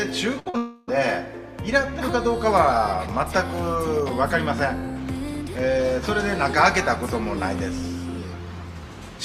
中古でいらってるかどうかは全く分かりません、えー、それで中開けたこともないですし